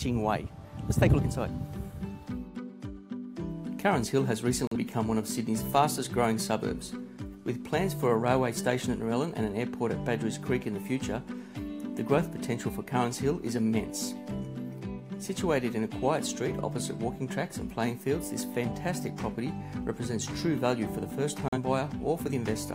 Kitching Way. Let's take a look inside. Currans Hill has recently become one of Sydney's fastest growing suburbs. With plans for a railway station at Narellan and an airport at Badgerys Creek in the future, the growth potential for Currans Hill is immense. Situated in a quiet street opposite walking tracks and playing fields, this fantastic property represents true value for the first home buyer or for the investor.